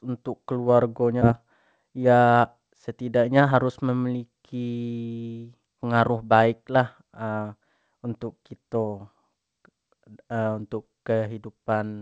untuk keluarganya ya setidaknya harus memiliki pengaruh baiklah untuk kita untuk kehidupan